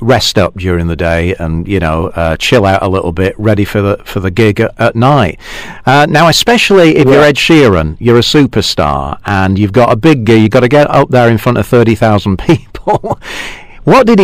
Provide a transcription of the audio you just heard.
rest up during the day and you know uh, chill out a little bit, ready for the for the gig at, at night. Uh, now, especially if yeah. you're Ed Sheeran, you're a superstar, and you've got a big gig, you've got to get up there in front of thirty thousand people. What did